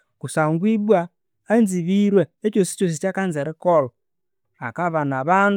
kusangwa ibwa anzibirwe, ekyosikyosi ekya kanza erikolha, akabana abandu